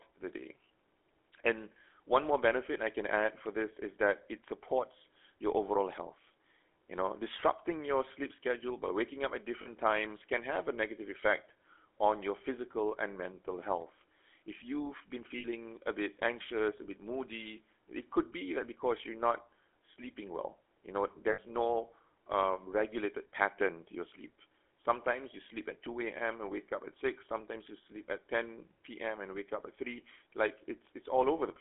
the day and one more benefit I can add for this is that it supports your overall health. You know, disrupting your sleep schedule by waking up at different times can have a negative effect on your physical and mental health. If you've been feeling a bit anxious, a bit moody, it could be that because you're not sleeping well. You know, there's no um, regulated pattern to your sleep. Sometimes you sleep at 2 a.m. and wake up at 6. Sometimes you sleep at 10 p.m. and wake up at 3. Like it's it's all over the